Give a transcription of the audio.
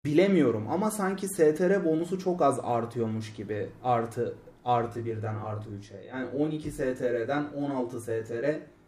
bilemiyorum ama sanki STR bonusu çok az artıyormuş gibi artı artı birden artı 3'e. Yani 12 STR'den 16 STR